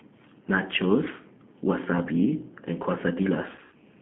Nachos Wasabi and Quesadillas